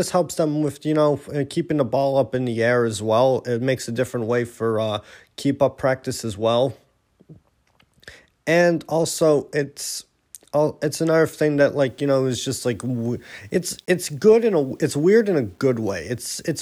helps them with you know eh, keeping the ball up in the air as well it makes a different way for uh, keep up practice as well and also it's it's another thing that like you know is just like it's it's good in a it's weird in a good way it's it's